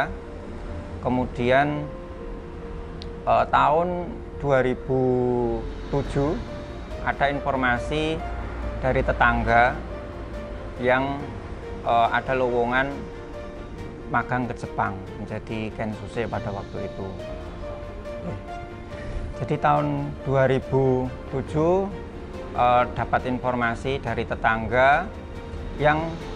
kemudian uh, tahun 2007 ada informasi dari tetangga yang uh, ada lowongan magang ke Jepang menjadi kensuse pada waktu itu. Jadi tahun 2007 uh, dapat informasi dari tetangga yang